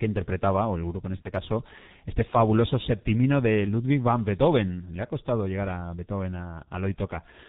que interpretaba, o el grupo en este caso, este fabuloso septimino de Ludwig van Beethoven. Le ha costado llegar a Beethoven a, a Toca.